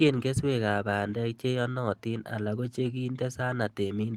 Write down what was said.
keswekab bandek cheyenotin ala kochekinde sana teminted.